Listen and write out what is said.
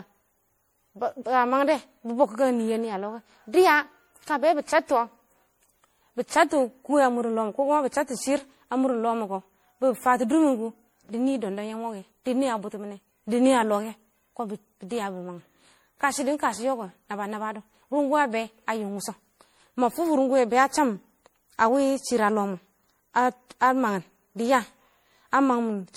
ba mangdɛ, bɪ bʊkkɪkangɛ nɪ yɛ nɪ a lɔ kɛ, dɪya ka bɛ bɪ chattɔ bɪ chattɔ kʊwɛ a mʊr lɔ mʊ kɔ kuma bɪ chattɔ shɪrr a mʊrɪn lɔ mɔ kɔ, bɪ fatɔ dʊrmɪn kʊ dɪnɪ doom yɛ mɔ kɛ, dɪ nɪ a bʊtʊmɪ nɛ, dɪ nɪ a lɔ kɛ dɪya bɪ mangɪn, ka shɪ dɔ kashɔ kɛ kɔ naba nabba dɔ, rʊngʊwɛ a bɛ a yɪm wʊshɔ, ma fʊfʊ rʊgʊwɛ bɛa chab shɪrr a mʊ lɔ mɔ, ḳɔ naba nabb dɔ runguwe a be a fankuwɪ wushɔ ma fufu runguwɛ bɪya kəm awi shiir a lɔ mɔ a mangɪn dɪ ya a mangɪm